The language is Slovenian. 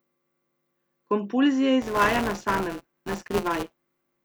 Kompulzije izvaja na samem, na skrivaj.